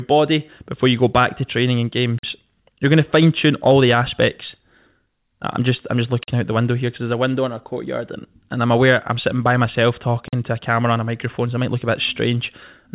body before you go back to training and games. You're going to fine tune all the aspects. Uh, I'm just I'm just looking out the window here because there's a window in our courtyard and, and I'm aware I'm sitting by myself talking to a camera and a microphone, so I might look a bit strange. And